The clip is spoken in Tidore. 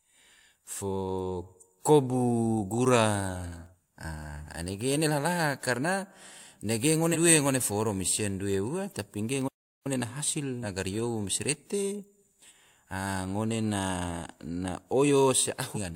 fo kobu gura, enege ene laha-laha, karna nege ngone due, ngone fo oro mansia due ua, tapi nege ngone na hasil, ngone na gariyou masirete, ngone na oyo se ahu malinga